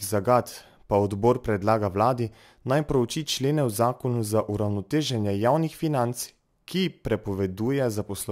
zagat pa odbor predlaga vladi, naj prouči člene v zakonu za uravnoteženje javnih financ, ki prepoveduje